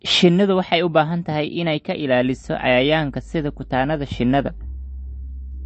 Shinnidu waxay u baahan tahay in ay ka ilaaliso cayayaanka sida kutaannada shinnida.